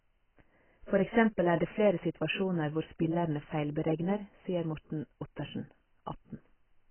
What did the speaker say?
For eksempel er det flere situasjoner hvor spillerne feilberegner , sier Morten Ottersen, 18.